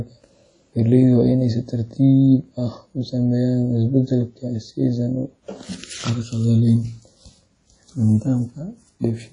beeraleydu waa inay si tartiib ah u sameeyaan isbeddelka si aysan u carqaladeynin nidaamka dheefshiidka